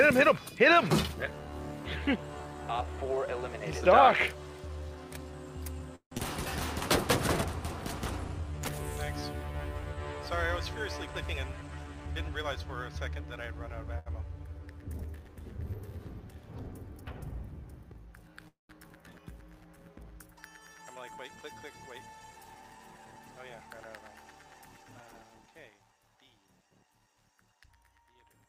him, hit him, hit him! Op 4 eliminated. Stock! Thanks. Sorry, I was furiously clicking and didn't realize for a second that I had run out of ammo. I'm like, wait, click, click, wait. Oh yeah, ran out of ammo. Uh, okay.